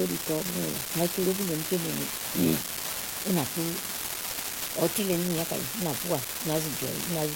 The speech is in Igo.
zoɖi kɔ búŋu lɔ kàyi kile bu ni ké nene ú nà tú ɔti le ni ákà lẽe ú na poà ù nàá zi jɔ̀ ú nàá zì